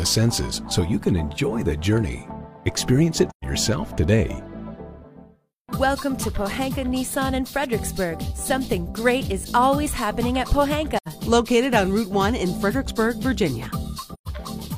senses so you can enjoy the journey. Experience it yourself today. Welcome to Pohanka Nissan in Fredericksburg. Something great is always happening at Pohanka. Located on Route 1 in Fredericksburg, Virginia.